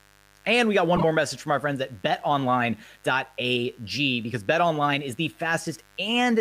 And we got one more message from our friends at betonline.ag because betonline is the fastest and